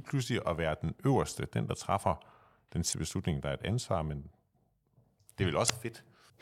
pludselig at være den øverste, den der træffer den sidste beslutning, der er et ansvar, men det er vel også fedt.